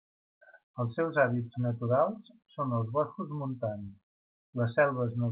Els seus hàbitats naturals són els boscos montans, les selves